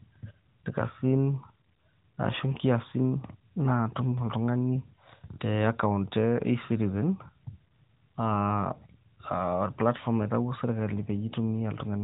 irkasin arashu inkiasin naatum oltung'ani te account aa platform naitayio sirkali peyie itumia iltung'anak